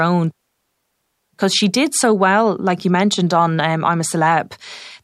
own because she did so well, like you mentioned on um, I'm a Celeb,